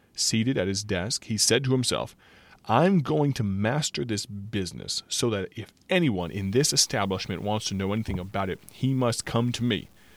Seated at his desk, he said to himself, I'm going to master this business so that if anyone in this establishment wants to know anything about it, he must come to me.